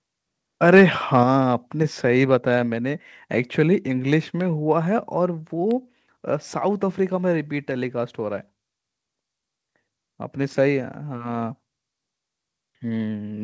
अरे हाँ आपने सही बताया मैंने एक्चुअली इंग्लिश में हुआ है और वो अ, साउथ अफ्रीका में रिपीट टेलीकास्ट हो रहा है आपने सही हाँ हम्म